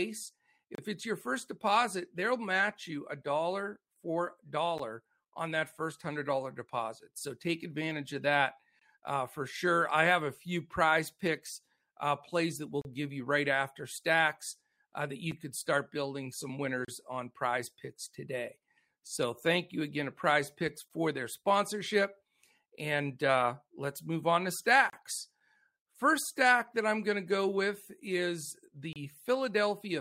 space if it's your first deposit, they'll match you a dollar for dollar on that first $100 deposit. So take advantage of that uh, for sure. I have a few prize picks uh, plays that we'll give you right after stacks uh, that you could start building some winners on prize picks today. So thank you again to prize picks for their sponsorship. And uh, let's move on to stacks. First stack that I'm going to go with is the Philadelphia